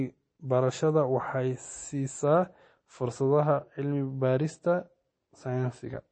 Cilmi-baarista Waxay siisaa fursadaha cilmi-baarista sayniska.